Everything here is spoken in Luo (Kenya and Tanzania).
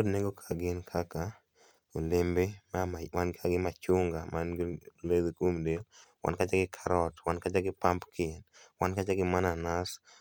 nengo ka gin kaka olembe, wan ka gi machunga man gi ndhandhu kuom del, wan kacha gi carrot ,wan kacha gi pumpkin, wan kacha gi mananas,